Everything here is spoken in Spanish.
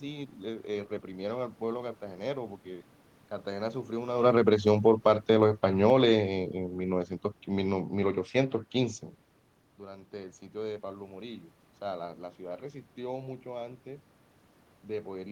sí, le- eh, reprimieron al pueblo cartagenero, porque Cartagena sufrió una dura represión por parte de los españoles en, en 1900 mil- no- 1815 durante el sitio de Pablo Morillo. O sea, la, la ciudad resistió mucho antes de poder